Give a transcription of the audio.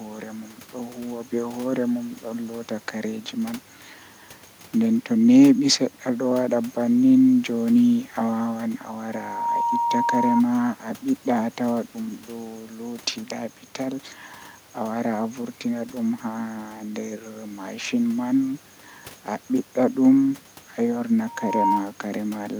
am walamo aati am haala